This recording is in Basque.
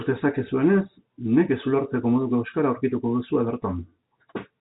dezakezuenez, nekez ulertzeko moduko euskara aurkituko duzue berton.